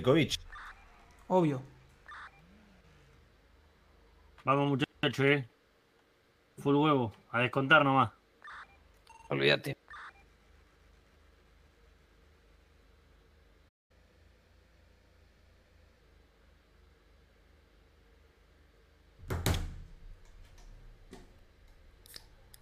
Chalekovich. Obvio. Vamos muchachos, eh. Full huevo. A descontar nomás. Olvídate.